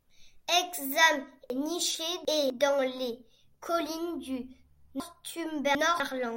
Hexham est nichée dans les collines du Northumberland.